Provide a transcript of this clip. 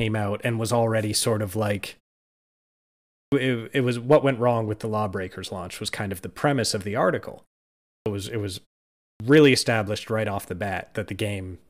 out and was already sort of like it, it was what went wrong with the Lawbreakers launch was kind of the premise of the article. So it was it was really established right off the bat that the game